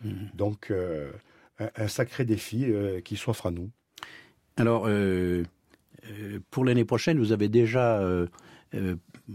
Mmh. Donc, euh, un, sacré défi euh, qui s'offre à nous. Alors, euh, pour l'année prochaine, vous avez déjà, peut-être